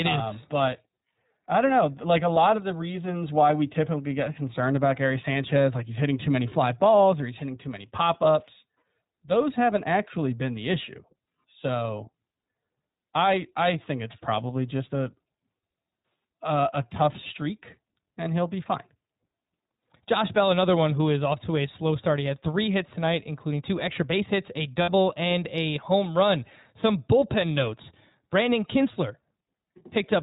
It um, is. Um, but I don't know. Like a lot of the reasons why we typically get concerned about Gary Sanchez, like he's hitting too many fly balls or he's hitting too many pop ups, those haven't actually been the issue. So I I think it's probably just a a, a tough streak, and he'll be fine. Josh Bell, another one who is off to a slow start. He had three hits tonight, including two extra base hits, a double, and a home run. Some bullpen notes. Brandon Kintzler picked up